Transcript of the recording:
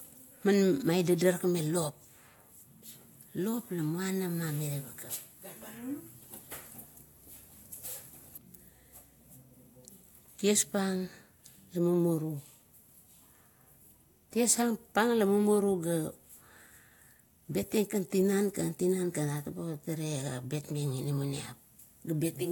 man maidadarakmeng lop, lop la muname pegip. Ties ang la mumuru. Ties ang papa ang la mumuru ga betieng kan tinan, tinan kan atabo rale ga betmeng inamaniap. Labateng